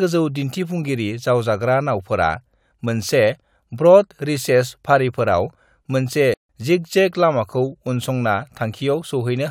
गोजौ दिन्थिफुंगिरि जावजाग्रा नावफोरा मोनसे ब्रड रीचेस फारिफोराव मोनसे जिग-जैग लामाखौ उनसंना थांखियाव सौहेनो